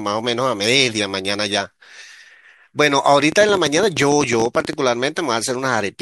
más o menos a media mañana ya. Bueno, ahorita en la mañana yo, yo particularmente me voy a hacer unas